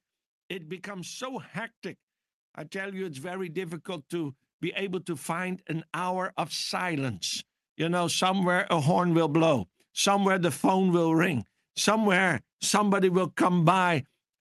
It becomes so hectic. I tell you, it's very difficult to be able to find an hour of silence. You know, somewhere a horn will blow, somewhere the phone will ring, somewhere somebody will come by